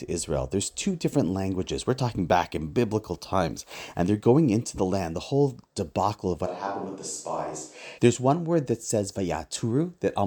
to Israel, there's two different languages. We're talking back in biblical times, and they're going into the land, the whole debacle of what happened with the spies. There's one word that says vayaturu, that